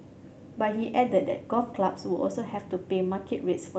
but he added that golf clubs would also have to pay market rates for